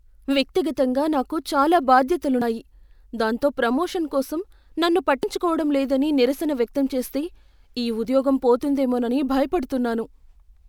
వ్యక్తిగతంగా నాకు చాలా బాధ్యతలున్నాయి, దాంతో ప్రమోషన్ కోసం నన్ను పట్టించుకోవడం లేదని నిరసన వ్యక్తం చేస్తే ఈ ఉద్యోగం పోతుందేమోనని భయపడుతున్నాను.